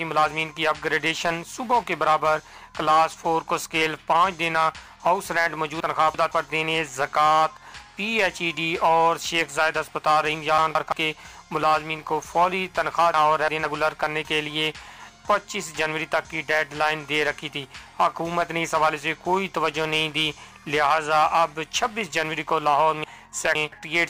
मुलाजमीन की अपग्रेडेशन सुबह के बराबर क्लास फोर को स्केल पाँच देना हाउस रेंट मौजूदा तनख्वाह पर देने जक़ात P H E e D और शेख जायद अस्पताल रहीम यार खान के मुलाजमीन को फौरी तनख्वाह देना और रेगुलर करने के लिए पच्चीस जनवरी तक की डेड लाइन दे रखी थी हकूमत ने इस हवाले से कोई तोज्जो नहीं दी लिहाजा अब छब्बीस जनवरी को लाहौर में सेक्रट्रिएट